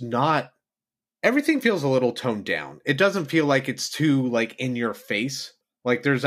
not everything feels a little toned down. It doesn't feel like it's too like in your face. Like there's